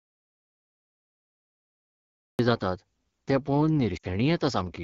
जातात तें पळोवन निर्शेणी येता सामकी.